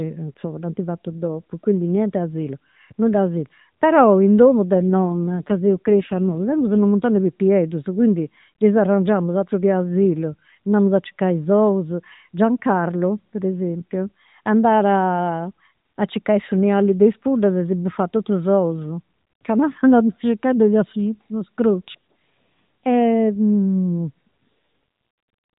dd'ant fatu dopu. Quindi niente asilu, nudda asilu. Però in domu de nonna, ca seu crescias nosu, femus unu muntoni de pipieddus, quindi gei s'arrangiamus, altro che asilu. 'Namus a circai is ous, Giancarlu, per esempio, andat a circai su niali de is puddas e si bufat totu is ous. Candu andant a ddu circai ddoi fiat su scrociu.